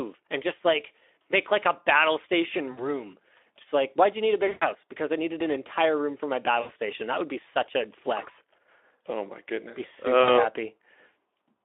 and just like make like a battle station room just like, why'd you need a bigger house? Because I needed an entire room for my battle station. That would be such a flex. Oh my goodness. Be super uh, happy.